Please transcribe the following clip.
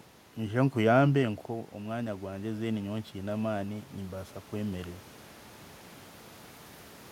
ija nkuyambe nkuhe omwanya gwangye then nyowe nkiine amaani, nimbaasa kwemerera.